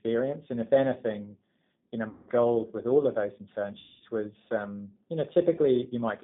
experience. And if anything, you know, goal with all of those internships was, um, you know, typically you might